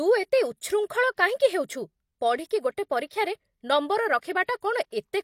ତୁ ଏତେ ଉଚ୍ଛୃଙ୍ଖଳ କାହିଁକି ହେଉଛୁ? ପଢ଼ିକି ଗୋଟେ ପରୀକ୍ଷାରେ ନମ୍ବର ରଖିବାଟା କ'ଣ ଏତେ